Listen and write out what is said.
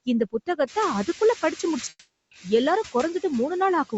இந்த புத்தகத்தை அதுக்குள்ள படிச்சு முடிச்சுட்டீங்களா, எல்லாரும் குறைஞ்சது மூணு நாள்